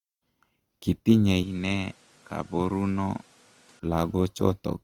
kitinyei nee kaboruno lagochotok?